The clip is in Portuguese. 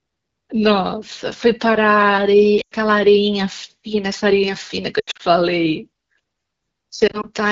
Nossa, foi parar a areia, aquela areinha fina, essa areinha fina que eu te falei. Você não tá